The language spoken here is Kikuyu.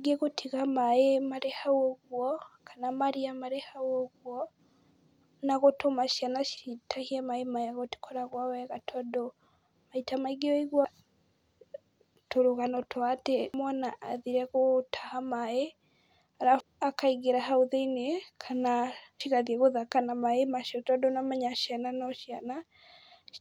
gũtiga maĩ marĩ hau ũguo kana maria marĩ hau ũguo na gũtũma ciana citahie maĩ maya gũtikoragwo wega, tondũ maita maingĩ wĩiguga tũrũgano twa atĩ mwana athire gũtaha maĩ, arabu akaingĩra hau thĩiniĩ kana cigathiĩ gũthaka na maĩ macio, tondũ nĩwamenya ciana no ciana,